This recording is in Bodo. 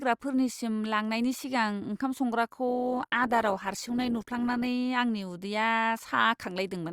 बायग्राफोरनिसिम लांनायनि सिगां ओंखाम संग्राखौ आदाराव हार्सिउनाय नुफ्लांनानै आंनि उदैया साखांलायदोंमोन!